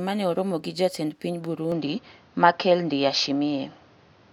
ma ne oromo gi jatend piny Burundi, Machel Ndiyashimiye